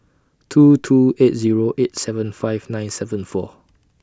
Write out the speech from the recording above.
two two eight Zero eight seven five nine seven four